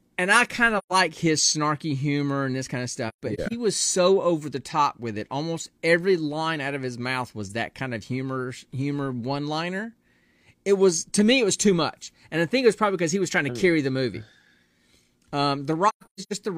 and I kind of like his snarky humor and this kind of stuff, but yeah. he was so over the top with it. Almost every line out of his mouth was that kind of humor humor one liner. It was to me, it was too much, and I think it was probably because he was trying to hmm. carry the movie. Um, the Rock was just The